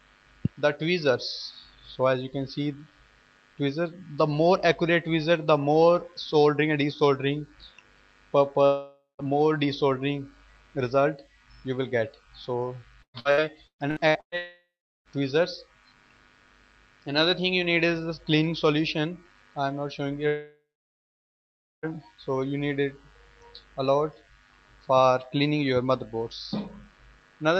the tweezers so as you can see tweezer the more accurate tweezer the more soldering and desoldering purpose more desoldering result you will get so by an accurate tweezers another thing you need is this cleaning solution I'm not showing its brand so you need it a lot for cleaning your motherboards another